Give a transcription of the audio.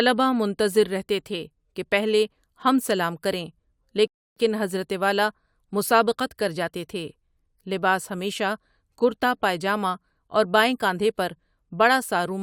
طلبہ منتظر رہتے تھے کہ پہلے ہم سلام کریں لیکن حضرت والا مسابقت کرجاتے تھے لباس ہمیشہ کرتا، پائجامہ اور بائیں کاندھے پر بڑا سا